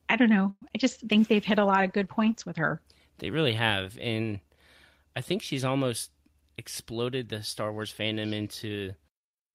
I don't know, I just think they've hit a lot of good points with her. They really have and I think she's almost exploded the Star Wars fandom into